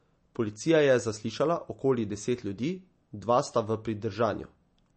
Policija je zaslišala okoli deset ljudi, dva sta v pridržanju.